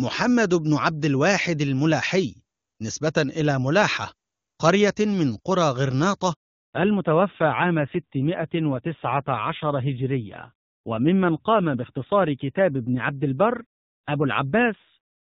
محمد بن عبد الواحد الملاحي نسبه الى ملاحه قريه من قرى غرناطه المتوفى عام 619 هجرية وممن قام باختصار كتاب ابن عبد البر أبو العباس